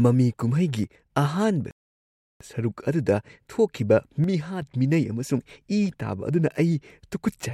ꯃꯃꯤ ꯀꯨꯝꯍꯩꯒꯤ ꯑꯍꯥꯟꯕ ꯁꯔꯨꯛ ꯑꯗꯨꯗ ꯊꯣꯛꯈꯤꯕ ꯃꯤꯍꯥꯠ-ꯃꯤꯅꯩ ꯑꯃꯁꯨꯡ ꯏ ꯇꯥꯕ ꯑꯗꯨꯅ ꯑꯩ ꯇꯨꯛꯀꯠꯆꯍꯟꯈꯤ